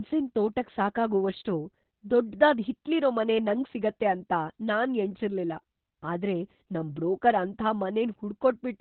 ಕನ್ಸಿನ್ ತೋಟಕ್ ಸಾಕಾಗೋವಷ್ಟು ದೊಡ್ದಾದ್ ಹಿತ್ಲಿರೋ ಮನೆ ನಂಗ್ ಸಿಗತ್ತೆ ಅಂತ ನಾನ್ ಎಣ್ಸಿರ್ಲಿಲ್ಲ, ಆದ್ರೆ ನಮ್‌ ಬ್ರೋಕರ್‌ ಅಂಥ ಮನೆನ್‌ ಹುಡುಕ್ಕೊಟ್ಬಿಟ್ರು